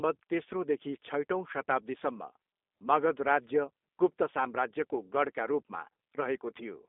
तेस्रोदेखि छैटौंँ शताब्दीसम्म मगध राज्य गुप्त साम्राज्यको गढका रूपमा रहेको थियो।